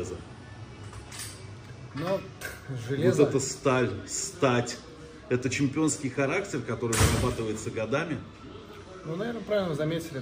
Но ну, железо... Вот это сталь, стать это чемпионский характер, который вырабатывается годами. Ну, наверное, правильно заметили,